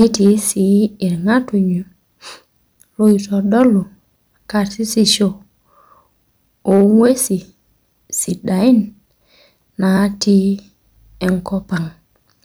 netii sii ilng'atunyo oitodolu karsissisho oo ng'uesi sidain natii enkop ang'.